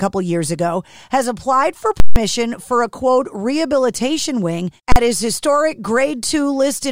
couple years ago, has applied for permission for a quote rehabilitation wing at his historic grade 2 listed